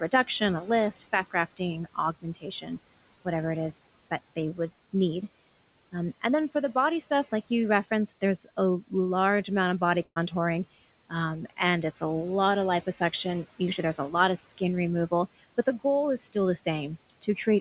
reduction, a lift, fat grafting, augmentation, whatever it is that they would need. Um, and then for the body stuff, like you referenced, there's a large amount of body contouring. Um, and it's a lot of liposuction. Usually there's a lot of skin removal, but the goal is still the same to create